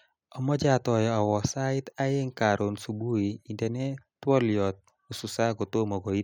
Amache atoi awo sait aeng karon subui indenee twoliot nususaa kutomo koiti